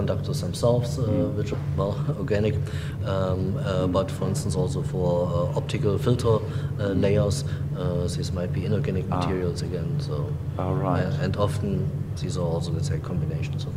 semiconductors themselves, uh, mm. which well organic um, uh, but for instance also for uh, optical filter uh, layers, uh, these might be inorganic ah. materials again. So, all right, uh, and often these are also let's say combinations of